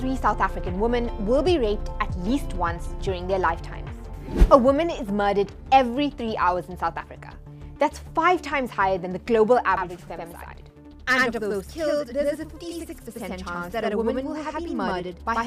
three South African women will be raped at least once during their lifetimes. A woman is murdered every three hours in South Africa. That's five times higher than the global average for femicide. And of those killed, there's a 56% chance that a woman will have been murdered by her